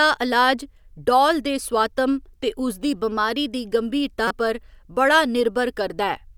इलाज डौल दे सुआतम ते उसदी बमारी दी गंभीरता पर बड़ा निर्भर करदा ऐ।